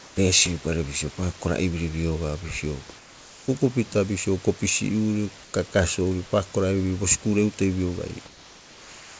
reesi'upa, haia bisio paakora ibiri biogaa bisio, akukupita bisio kopisi'uurii kaakaasoo'uuri, paakora ibiri bo suku'u re'utei biogai